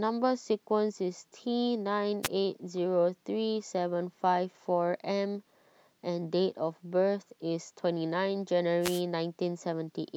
Number Sequence is T nine eight zero three seven five four M and date of birth is twenty nine January nineteen seventy